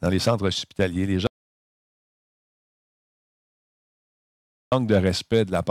dans les centres hospitaliers, les gens manque de respect de la